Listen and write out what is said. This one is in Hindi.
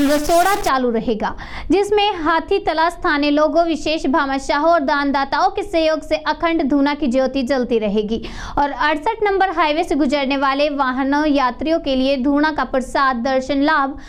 रसोड़ा चालू रहेगा जिसमें हाथी तला स्थानीय लोगों विशेष भामाशाहों और दानदाताओं के सहयोग से अखंड धुना की ज्योति जलती रहेगी और अड़सठ नंबर हाईवे से गुजरने वाले वाहनों यात्रियों के लिए धुना का प्रसाद दर्शन लाभ